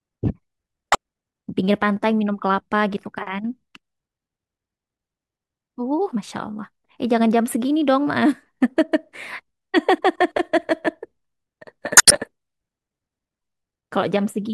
Di Pinggir pantai minum kelapa gitu kan. Uh, Masya Allah. Eh, jangan jam segini dong, Ma. Kalau jam segini,